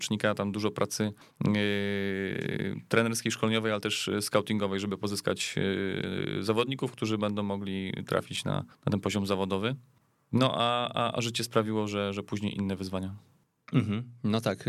rocznika. Tam dużo pracy yy, trenerskiej, szkoleniowej, ale też scoutingowej, żeby pozyskać yy, zawodników, którzy będą mogli trafić na, na ten poziom zawodowy. No a, a, a życie sprawiło, że, że później inne wyzwania. Mhm. No tak,